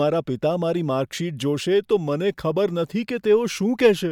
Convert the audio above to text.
મારા પિતા મારી માર્કશીટ જોશે, તો મને ખબર નથી કે તેઓ શું કહેશે.